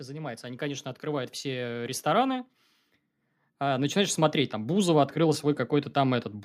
занимаются? Они, конечно, открывают все рестораны, а начинаешь смотреть, там, Бузова открыла свой какой-то там этот,